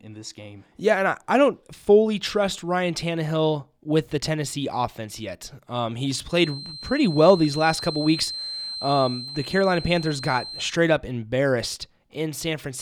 in this game. Yeah, and I, I don't fully trust Ryan Tannehill with the Tennessee offense yet. Um, he's played pretty well these last couple weeks. Um, the Carolina Panthers got straight up embarrassed in San